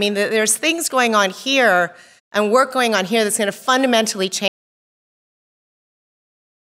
mean, there's things going on here and work going on here that's going to fundamentally change